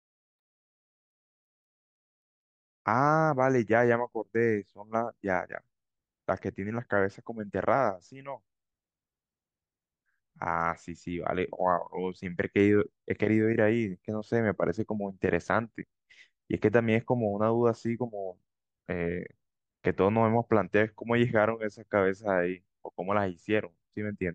Ah, vale, ya, ya me acordé. Son las, ya, ya. Las que tienen las cabezas como enterradas, ¿sí, no? Ah, sí, sí, vale. Wow, oh, siempre he querido, he querido ir ahí. Es que no sé, me parece como interesante. Y es que también es como una duda así, como eh, que todos nos hemos planteado, es cómo llegaron esas cabezas ahí, o cómo las hicieron, ¿sí me entiendes?